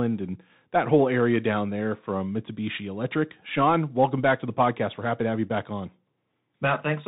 and that whole area down there from Mitsubishi Electric. Sean, welcome back to the podcast. We're happy to have you back on. Matt, thanks so